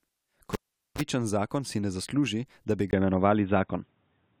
nepravičen zakon si ne zasluži, da bi ga imenovali zakon.